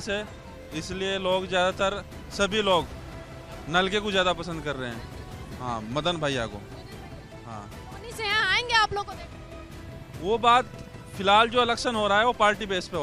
से इसलिए लोग ज़्यादातर सभी लोग नलके को ज़्यादा पसंद कर रहे हैं हाँ मदन भैया को हाँ करेंगे आप लोग वो बात फिलहाल जो इलेक्शन हो रहा है वो पार्टी बेस पे हो